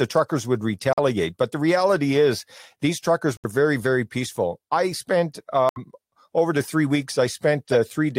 the truckers would retaliate. But the reality is, these truckers were very, very peaceful. I spent um, over the three weeks, I spent uh, three